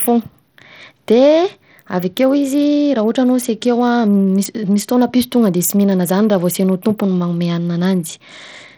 fogna, de avy akeo izy raha ohatra anao sy akeo an misy misy fotoana piso fotoana piso tonga sy mihinana zany raha voa tsy anao tompony manome hanina ananjy,